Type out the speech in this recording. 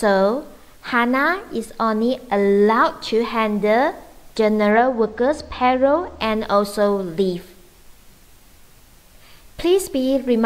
So Hana is only allowed to handle general workers payroll and also leave. Please be